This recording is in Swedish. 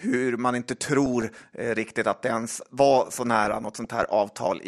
hur man inte tror eh, riktigt att det ens var så nära något sånt här avtal